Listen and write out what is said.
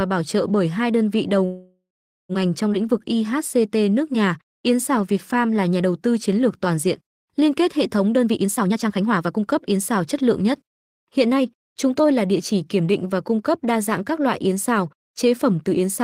và bảo trợ bởi hai đơn vị đầu ngành trong lĩnh vực IHCT nước nhà, Yến sào Việt Farm là nhà đầu tư chiến lược toàn diện, liên kết hệ thống đơn vị Yến sào Nha Trang Khánh Hòa và cung cấp Yến sào chất lượng nhất. Hiện nay, chúng tôi là địa chỉ kiểm định và cung cấp đa dạng các loại Yến sào, chế phẩm từ Yến sào